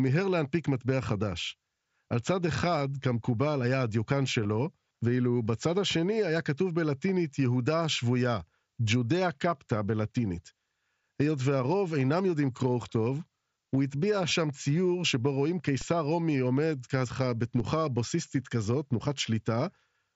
מיהר להנפיק מטבע חדש. על צד אחד, כמקובל, היה הדיוקן שלו, ואילו בצד השני היה כתוב בלטינית יהודה השבויה, ג'ודאה קפטה בלטינית. היות והרוב אינם יודעים קרוא וכתוב, הוא הטביע שם ציור שבו רואים קיסר רומי עומד ככה בתנוחה בוסיסטית כזאת, תנוחת שליטה,